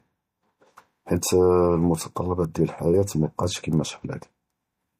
בחית מתטלבאת דיאל אלחיאה מבקאתש כימא שחאל האדי,